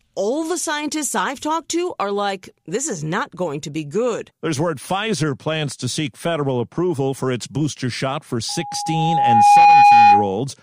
all the scientists I've talked to are like, this is not going to be good. There's word Pfizer plans to seek federal approval for its booster shot for 16 and 17 year olds.